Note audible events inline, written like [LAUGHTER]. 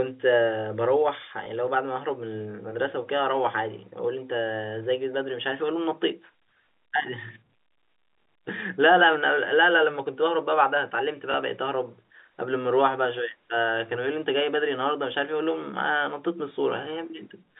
كنت آه، بروح يعني لو بعد ما اهرب من المدرسه وكده اروح عادي اقول انت ازاي جيت بدري مش عارف إيه، اقول لهم نطيت عادي. [LAUGHS] لا لا من قبل لا لا لما كنت بهرب بقى بعدها اتعلمت بقى بقيت اهرب قبل ما اروح بقى شويه فكانوا يقولوا لي انت جاي بدري النهارده مش عارف إيه، اقول لهم آه نطيت من الصوره [LAUGHS] يعني يا ابني انت